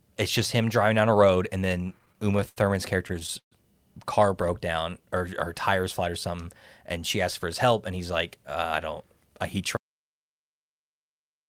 it's just him driving down a road, and then Uma Thurman's character's car broke down or, her tires flat or something, and she asks for his help, and he's like, uh, I don't. Uh, he tried he's